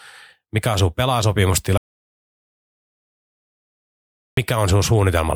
mikä on sinun pelaasopimustilanne, mikä on sinun suunnitelma